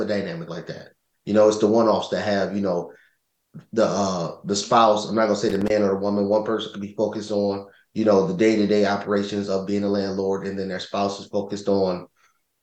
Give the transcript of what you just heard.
a dynamic like that, you know, it's the one offs that have, you know, the uh the spouse, I'm not gonna say the man or the woman, one person could be focused on, you know, the day-to-day operations of being a landlord, and then their spouse is focused on